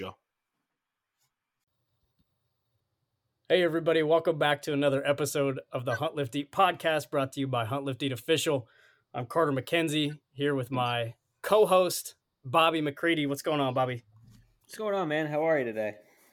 y'all. Hey, everybody. Welcome back to another episode of the Hunt Lift Eat podcast brought to you by Hunt Lift Eat Official. I'm Carter McKenzie here with my co host, Bobby McCready. What's going on, Bobby? What's going on, man? How are you today?